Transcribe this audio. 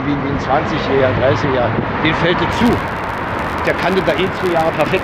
wie, wie in 20-Jährigen, 30-Jährigen. Den fällt es zu. Der kannte da eh zwei Jahre perfekt